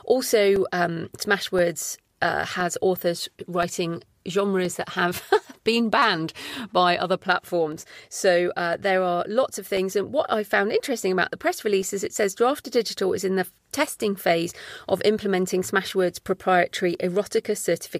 Also, um, Smashwords uh, has authors writing genres that have been banned by other platforms. So uh, there are lots of things. And what I found interesting about the press release is it says Draft Digital is in the testing phase of implementing Smashword's proprietary erotica certification